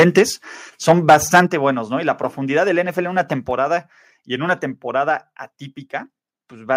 suplentes, son bastante buenos, ¿no? Y la profundidad del NFL en una temporada y en una temporada atípica, pues